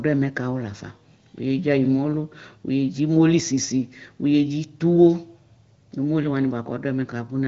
ɛmɛ kawʋ lafa wʋyedzi ayimɔlʋ wʋyedzi ʋmʋli sisi wʋyedzi tʋwʋ nʋ ʋmʋli wani kadʋ ɛmɛ kawʋ kʋ